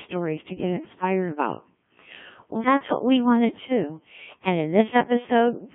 stories to get inspired about. Well, that's what we wanted too. And in this episode,